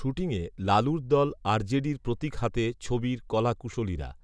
শ্যুটিংয়ে লালুর দল আরজেডির প্রতীক হাতে ছবির কলাকুশলীরা